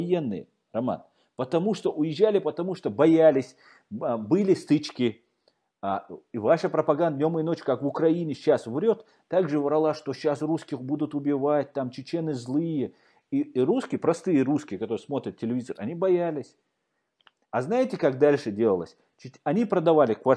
военные, Роман. Потому что уезжали, потому что боялись, а, были стычки. А, и ваша пропаганда днем и ночью, как в Украине сейчас врет, также врала, что сейчас русских будут убивать, там чечены злые. И, и русские, простые русские, которые смотрят телевизор, они боялись. А знаете, как дальше делалось? Они продавали